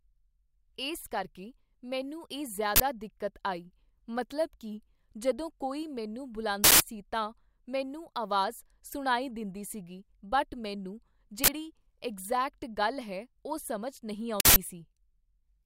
ਇਸ ਕਰਕੇ ਮੈਨੂੰ ਇਹ ਜ਼ਿਆਦਾ ਦਿੱਕਤ ਆਈ, ਮਤਲਬ ਕਿ ਜਦੋਂ ਕੋਈ ਮੈਨੂੰ ਬੋਲਦਾ ਸੀ ਤਾਂ ਮੈਨੂੰ ਆਵਾਜ਼ ਸੁਣਾਈ ਦਿੰਦੀ ਸੀਗੀ ਬਟ ਮੈਨੂੰ ਜਿਹੜੀ ਐਗਜ਼ੈਕਟ ਗੱਲ ਹੈ ਉਹ ਸਮਝ ਨਹੀਂ ਆਉਂਦੀ ਸੀ।